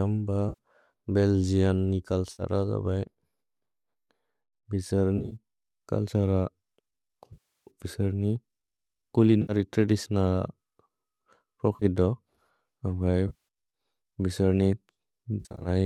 ब बेल्जेअन् नि कल्सर। भिसेर्नि कल्सर बिसेर्नि culinary traditional. प्रोकिदो बिसेर्नि त्सन एऔ